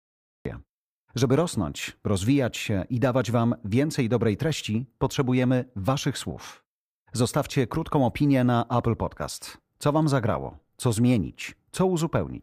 dziękuję. Żeby rosnąć, rozwijać się i dawać Wam więcej dobrej treści, potrzebujemy Waszych słów. Zostawcie krótką opinię na Apple Podcast. Co Wam zagrało? Co zmienić? Co uzupełnić?